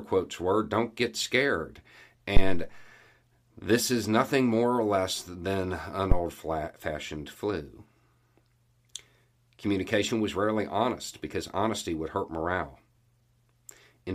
quotes were, don't get scared. And this is nothing more or less than an old fashioned flu. Communication was rarely honest because honesty would hurt morale. In